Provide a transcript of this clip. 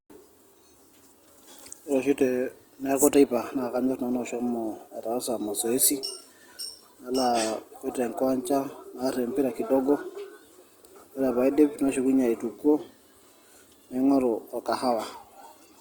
Ore oshi teneeku teipa naake anyor nanu ashomo ataasa mazoezi nalo akwet tenkiwanja naar empira kidogo, ore paidip nashukunye aitukuo naing'oru orkahawa